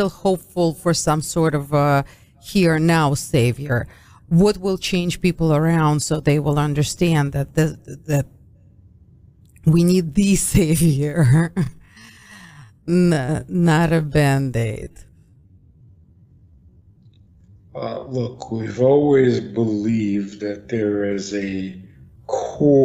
hopeful for some sort of a uh, here now savior. What will change people around so they will understand that the, that we need the savior, not a band aid? Uh, look, we've always believed that there is a